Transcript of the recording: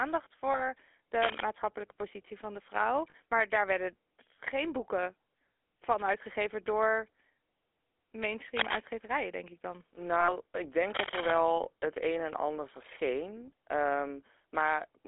aandacht voor de maatschappelijke positie van de vrouw. Maar daar werden geen boeken van uitgegeven door mainstream uitgeverijen, denk ik dan. Nou, ik denk dat er wel het een en ander verscheen. Ehm, maar